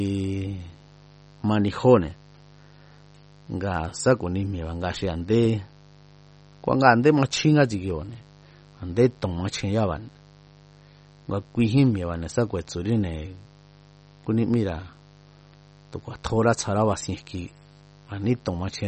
mani jóne̱ ngaa̱ sá ku̱ni mi̱e̱ba̱ nga a̱ndé ku nga a̱ndé machjí ngátsi kioo̱ne̱ a̱ndé to̱n machjen yába̱ne̱ ngu kijín mi̱e̱ba̱ne̱ sa ku̱e̱tsu̱ríne̱, kúní míra̱ tu̱ kju̱a̱tjórá tsjará basien jki, a̱ ní to̱n machjenráne̱